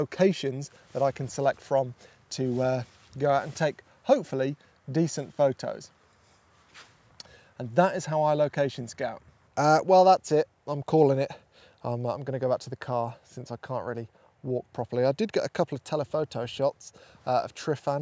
locations that I can select from to uh, go out and take, hopefully, decent photos. And that is how I location scout. Uh, well, that's it. I'm calling it. Um, I'm going to go back to the car since I can't really walk properly. I did get a couple of telephoto shots uh, of Tryfan